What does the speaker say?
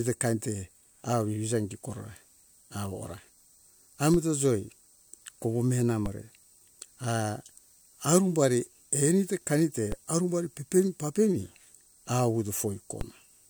te kan te avivija ingi kora awora amta joi kowome namore ah arumbari eni te kan te arumbari pepemi papemi awutu foi kona